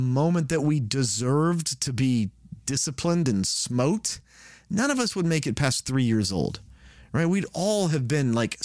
moment that we deserved to be disciplined and smote, none of us would make it past three years old right? We'd all have been like